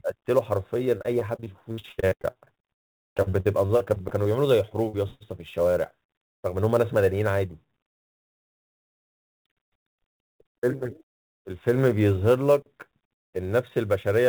يقتلوا حرفيا أي حد يشوفوه في الشارع كانت بتبقى نظام كان- كانوا بيعملوا زي حروب يا اسطى في الشوارع رغم إن هم ناس مدنيين عادي فيلم الفيلم بيظهر لك النفس البشرية